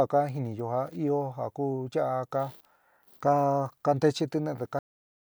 ka jiniyo ja ɨ´o ja ku ya'a ka ka kantechetɨ jina'atɨ